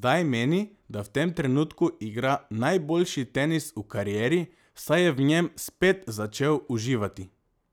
Zdaj meni, da v tem trenutku igra najboljši tenis v karieri, saj je v njem spet začel uživati.